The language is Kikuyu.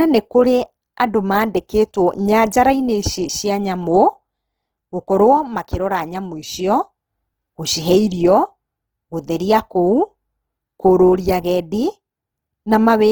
nĩ kũrĩ andũ mandĩkĩtwo nyanjara-inĩ ici cia nyamũ gũkorwo makĩrora nyamũ icio, gũcihe irio, gũtheria kũu, kũrũria agendi na mawĩra